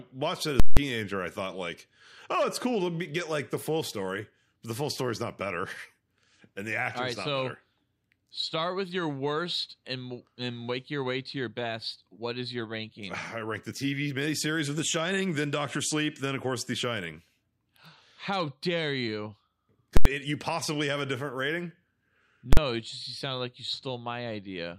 watched it as teenager, I thought like, oh, it's cool to be, get like the full story the full story is not better, and the actor's right, not so better. Start with your worst and and make your way to your best. What is your ranking? I rank the TV miniseries of The Shining, then Doctor Sleep, then of course The Shining. How dare you? Could it, you possibly have a different rating? No, it just you sounded like you stole my idea.